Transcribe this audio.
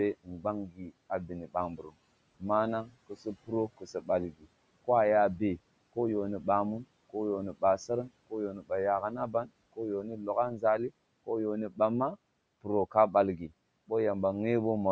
nbangi ah bene babirim. Manang ku su poroh kusu balgi koh ah ya beh ko yoni bamun, ko yoni basereng, ko yanu ba yaghananban, ko yoni lighazali, ko yoni bammah, puroh ka balgi bohyamba ghebo